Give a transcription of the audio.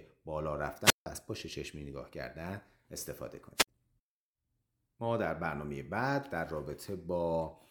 بالا رفتن از پشت چشمی نگاه کردن استفاده کنید ما در برنامه بعد در رابطه با